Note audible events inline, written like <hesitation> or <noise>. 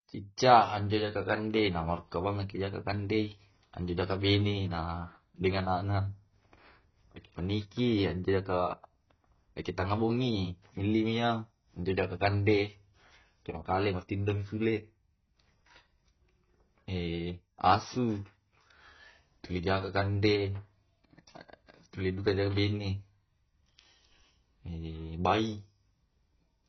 Cicak anjo ja kakande namarokoi jakandae <noise> anjo jaga bene na dengan ana. <unintelligible> Niki anjaka atekangabongi nenia jaga jaga kande <noise> kalau matindo mi sule, e asu majagakande <hesitation> tule duka ja bene, <hesitation> bai